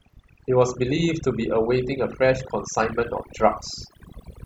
he was believed to be awaiting a fresh consignment of drugs